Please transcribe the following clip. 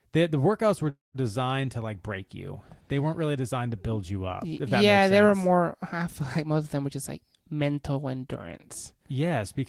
the the workouts were designed to like break you. They weren't really designed to build you up. yeah, they were more. I feel like most of them were just like mental endurance. Yes,